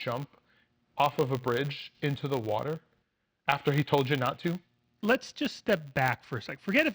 jump off of a bridge into the water after he told you not to? Let's just step back for a sec. Forget if